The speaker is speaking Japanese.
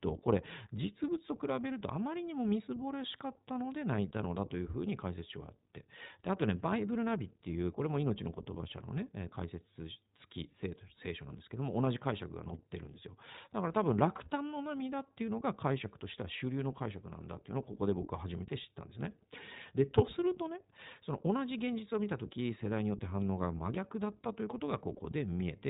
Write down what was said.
とこれ実物と比べるとあまりにもみすぼらしかったので泣いたのだというふうに解説書はあってであとねバイブルナビっていうこれも命の言葉社のね解説付き聖書なんですけども同じ解釈が載ってるんですよだから多分落胆の涙みだっていうのが解釈としては主流の解釈なんだっていうのをここで僕は初めて知ったんですね。で、とするとね、その同じ現実を見た時、世代によって反応が真逆だったということがここで見え